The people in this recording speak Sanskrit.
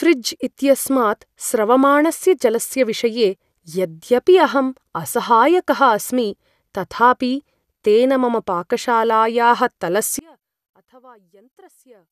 ऴ्रिज् इत्यस्मात् स्रवमाणस्य जलस्य विषये यद्यपि अहं असहायकः अस्मि तथापि तेन मम पाकशालायाः तलस्य अथवा यन्त्रस्य